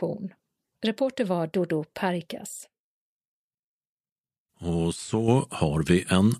pension. Reporter var Dodo Parikas. Och så har vi en